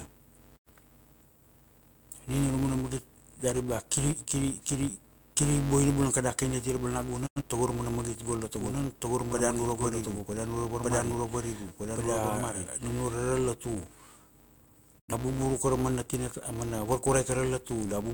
Nina ra mana magit dari ba kir kir kir kir kir boina bula kada kini ati ra balangunan. Tago ra mana magit golo tago, pada nunre ra variru, pada nunure ra varmari. Pada nunure ra latu. bubur uka ra mana tina, a mana varkurai tara latu, da